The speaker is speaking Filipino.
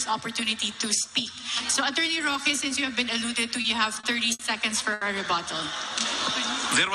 opportunity to speak. So Attorney Roque, since you have been alluded to, you have 30 seconds for a rebuttal. There